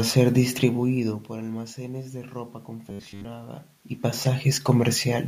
a ser distribuido por almacenes de ropa confeccionada y pasajes comerciales.